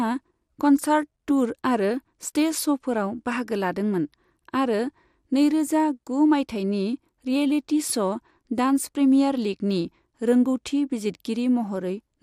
concert tour आरो stage श'फोराव बाहागो लादोंमोन, आरो नैरोजा गु मायथाइनि रियेलिटी श' डान्स प्रीमियार लीगनि रोंग'थि बिजितगिरि महरै